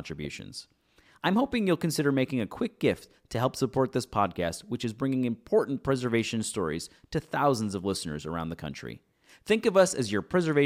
contributions. I'm hoping you'll consider making a quick gift to help support this podcast, which is bringing important preservation stories to thousands of listeners around the country. Think of us as your preservation